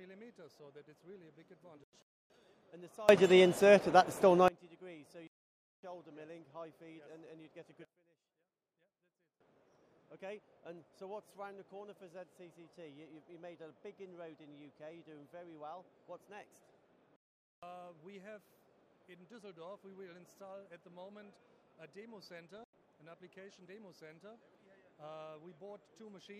millimeters, so that it's really a big advantage, Mm-hmm. And the side of the inserter, that's still 90 degrees, so you shoulder milling, high feed, yes. and, and you'd get a good yeah. finish. Yeah, yeah, that's it okay? And so what's round the corner for ZCCT? You, you made a big inroad in the UK, you're doing very well. What's next? Uh, we have, in Düsseldorf, we will install at the moment a demo center, an application demo center. Uh, we bought two machines.